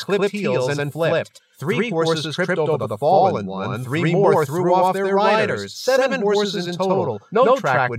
clipped heels and flipped. Three horses tripped over the fallen one, three more threw off their riders, seven horses in total. No track